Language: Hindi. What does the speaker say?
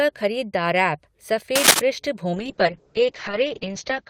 का खरीदार ऐप सफेद पृष्ठभूमि पर एक हरे इंस्टाकार्ट